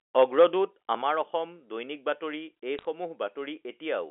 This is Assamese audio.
অগ্ৰদূত, আমাৰ অসম, দৈনিক বাতৰি এইসমূহ বাতৰি এতিয়াও